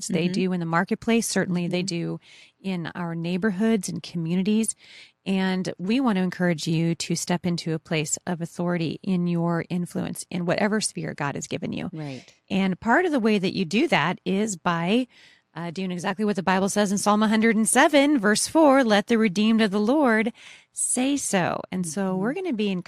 Mm-hmm. They do in the marketplace, certainly mm-hmm. they do in our neighborhoods and communities. And we want to encourage you to step into a place of authority in your influence in whatever sphere God has given you. Right. And part of the way that you do that is by uh, doing exactly what the Bible says in Psalm 107, verse 4 let the redeemed of the Lord say so. And so mm-hmm. we're going to be